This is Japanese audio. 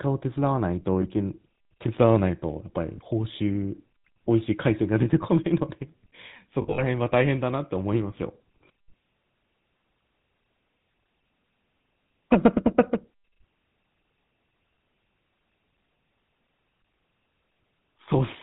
家を手伝わないといけん、手伝わないと、やっぱり報酬、美味しい海鮮が出てこないので そこら辺は大変だなって思いますよ。そうです